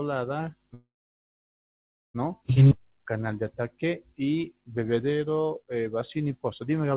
colada, ¿no? Canal de ataque y bebedero, eh, vacío y pozo. Dime,